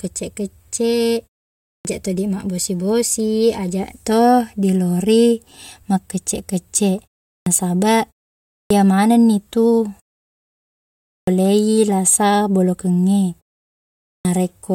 kecceq-kecceq, ajak tudi mabbosi-bosi, ajaq to dilori makecceq-kecceq, nasabaq iye manengni tu polei lasa bolokengnge. Narekko